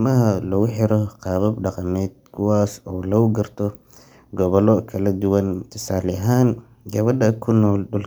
timaha loogu xiro qaabab dhaqameed, kuwaas oo lagu garto gobollo kala duwan, tusaale ahaan gabdhaha ku nool